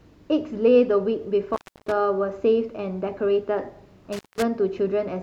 eggs laid the week before Easter were saved and decorated and given to children as